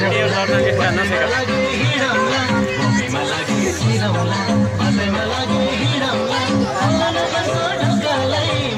video गर्न नसकेको